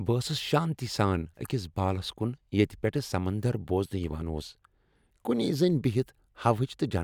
بہٕ ٲسٕس شانتی سان أکِس بالس كُن ییتہِ پیٹھہٕ سمندر بوزنہٕ یوان اوس ، کُنی زٔنۍ بہِتھ ہوہٕچ تہٕ